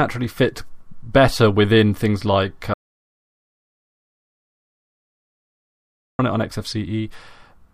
naturally fit better within things like run it on XFCE